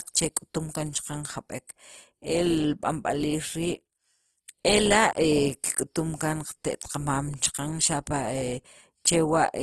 che k'utum kaan chaqan jab'ek e li b'anb'aliil rii' ela' e kik'utum kaan qate't qamaam chaqan xapa' he chewa'